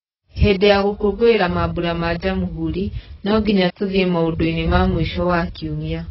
Hĩndĩ ya gũkũngũĩra mambura ma Jamũhũri no nginya tũthiĩ maũndũinĩ ma mũico wa kiumia.